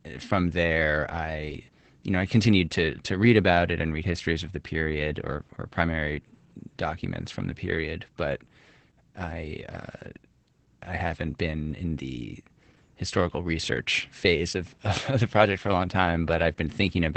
from there, I, you know, I continued to to read about it and read histories of the period or or primary documents from the period, but I. Uh, I haven't been in the historical research phase of, of the project for a long time, but I've been thinking